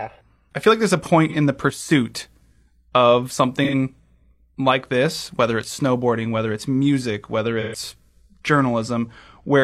i feel like there's a point in the pursuit of something like this whether it's snowboarding whether it's music whether it's journalism